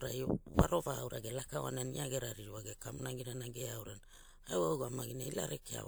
aurai wa rova aura ge laka oana ia gera ririwa ge kamonagi rana ge eau rana wa a ugamagina ila rekea